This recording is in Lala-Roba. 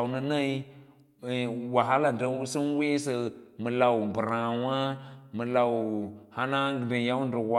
tauna nai wahala san weesa ma lau mbaraâwa malau hana ndan yau ndə